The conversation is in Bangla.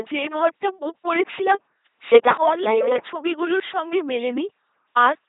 যে ঘরটা বুক করেছিলাম সেটা অনলাইনের ছবিগুলোর সঙ্গে মেলেনি আর